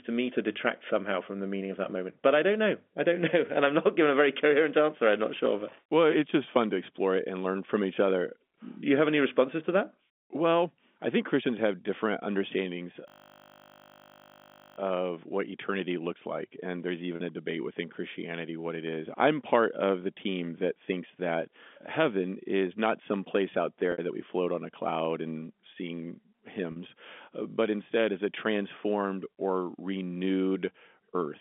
to me to detract somehow from the meaning of that moment. But I don't know. I don't know. And I'm not giving a very coherent answer. I'm not sure. But. Well, it's just fun to explore it and learn from each other. Do you have any responses to that? Well, I think Christians have different understandings of what eternity looks like. And there's even a debate within Christianity what it is. I'm part of the team that thinks that heaven is not some place out there that we float on a cloud and sing hymns, uh, but instead is a transformed or renewed earth,